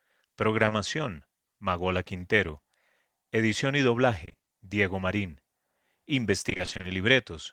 Programación, Magola Quintero. Edición y doblaje, Diego Marín. Investigación y libretos,